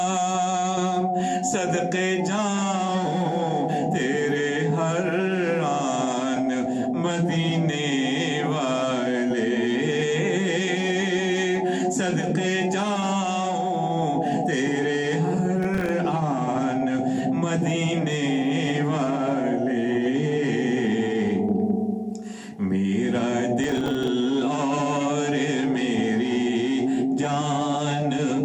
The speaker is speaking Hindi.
सदके जाऊं सदके जाओ तेरे हर आन मदीने वाले मेरा दिल और मेरी जान